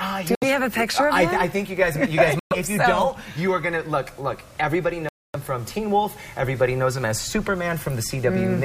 yeah. Uh, do we have a picture of I, him? I, think you guys, you guys If you so. don't, you are gonna look. Look, everybody from Teen Wolf. Everybody knows him as Superman from the CW mm. Mm-hmm.